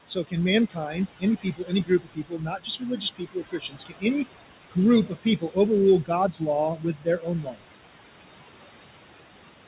So, can mankind, any people, any group of people, not just religious people or Christians, can any group of people overrule God's law with their own law?